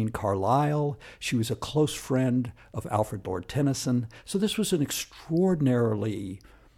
Carlyle. She was a close friend of Alfred Lord Tennyson. So this was an extraordinarily